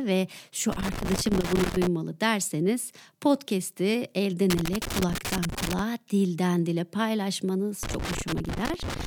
ve şu arkadaşım da bunu duymalı derseniz podcast'i elden ele, kulaktan kulağa, dilden dile paylaşmanız çok hoşuma gider.